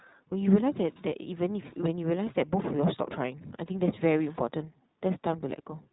when you realise that that even if when you realise that both of you all stopped trying I think that's very important that's time to let go